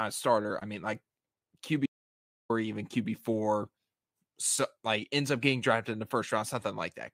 a starter, I mean, like QB3 or even QB4 so, like ends up getting drafted in the first round, something like that.